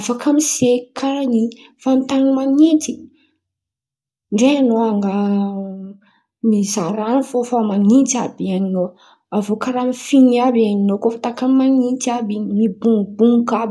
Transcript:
afaka miseky an̈y. Fa amin-tan̈y manintsy ndray an̈ao mizaha rano fo fa manintsy àby renin̈ao. Aviô karà mifin̈y àby henin̈ao koa fa takan’ny manintsy àby in̈y. Mibombomoka